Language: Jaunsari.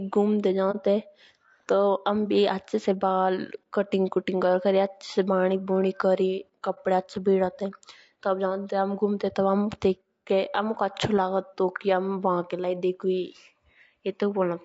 घुंडे जाओं ते हमेंबी बाल अच्छे से केटिंग कुटिंग कोरी कोरी जाओं